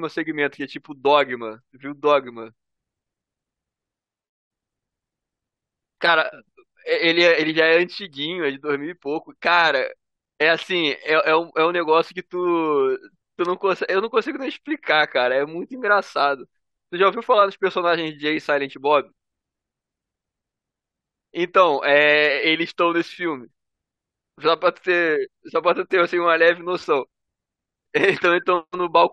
segmento, que é tipo Dogma. Viu Dogma? Cara, ele, é- ele já é antiguinho, é de 2000 e pouco. Cara, é assim, é, é um, é um negócio que tu, tu não consegue, eu não consigo nem explicar, cara. É muito engraçado. Tu já ouviu falar dos personagens Jay e Silent Bob? Então, é, eles estão nesse filme. Só pra tu ter, só pra tu ter assim, uma leve noção. Então, então no